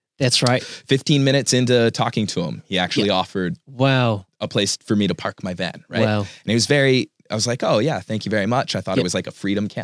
That's right. 15 minutes into talking to him, he actually yeah. offered wow a place for me to park my van, right? Wow. And he was very I was like, "Oh yeah, thank you very much." I thought yep. it was like a freedom camp